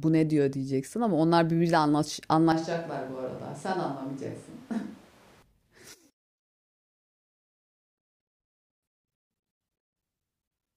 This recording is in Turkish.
bu ne diyor diyeceksin ama onlar birbiriyle anlaş anlaşacaklar bu arada sen anlamayacaksın.